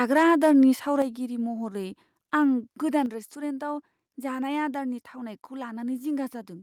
जाग्रा आदारनि सावरायगिरि महरै, आं गोदान रेस्टुरेन्टआव जानाय आदारनि थावनायखौ लानानै जिंगा जादों।